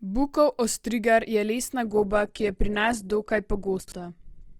Bukov ostrigar je lesna goba, ki je pri nas dokaj pogosta.